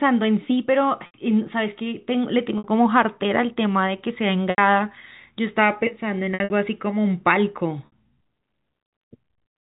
pensando en sí, pero en- sabes que le tengo como jartera el tema de que sea en grada. Yo estaba pensando en algo así como un palco.